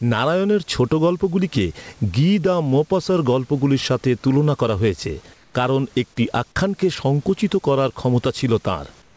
নারায়ণের ছোটগল্পগুলিকে Guy de মোপাসঁর গল্পগুলির সাথে তুলনা করা হয়েছে। কারণ একটি আখ্যানকে সংকুচিত করার ক্ষমতা ছিল তাঁর।